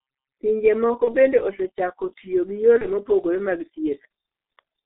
Pinje moko bende osechako tiyo gi yore mopogore mag thieth.